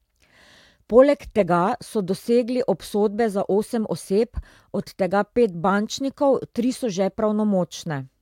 Poleg tega so dosegli obsodbe za osem oseb, od tega pet bančnikov, tri so že pravnomočne.